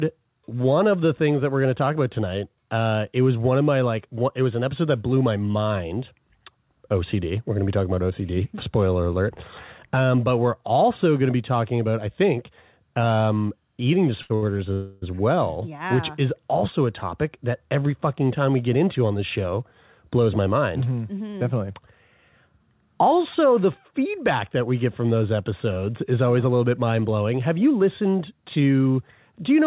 one of the things that we're going to talk about tonight, uh, it was one of my like one, it was an episode that blew my mind. OCD. We're going to be talking about OCD. Spoiler alert. Um, but we're also going to be talking about I think um, eating disorders as well, yeah. which is also a topic that every fucking time we get into on the show blows my mind. Mm-hmm. Mm-hmm. Definitely. Also, the feedback that we get from those episodes is always a little bit mind blowing. Have you listened to? Do you know